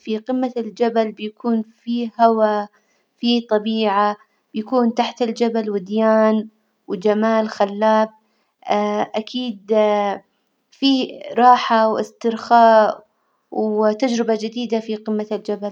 في قمة الجبل بيكون في هوا، في طبيعة، بيكون تحت الجبل وديان وجمال خلاب أكيد في راحة وإسترخاء وتجربة جديدة في قمة الجبل.